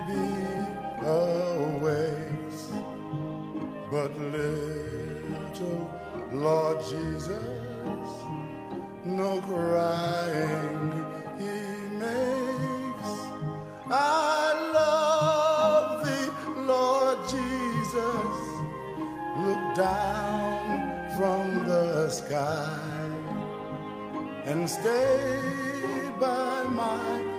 awakes, but little Lord Jesus, no crying. down from the sky and stay by my